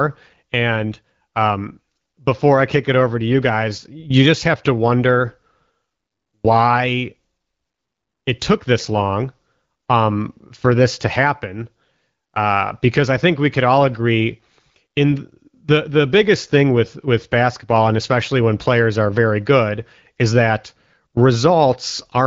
And um, before I kick it over to you guys, you just have to wonder why it took this long um, for this to happen. Uh, because I think we could all agree in the the biggest thing with with basketball and especially when players are very good is that results